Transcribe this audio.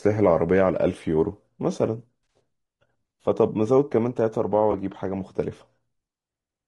العربية على ألف يورو مثلا فطب مزود كمان تلاتة أربعة وأجيب حاجة مختلفة